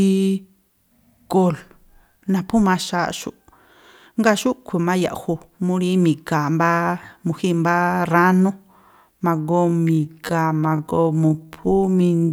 rííí kol, naphú maxááꞌxu̱ꞌ, ngáa̱ xúꞌkhui̱ má ya̱ꞌju̱ mú rí mi̱ga̱a̱ mbá, mu̱jíi̱ mbááá ránú, ma̱goo mi̱ga̱a̱, ma̱goo mu̱phú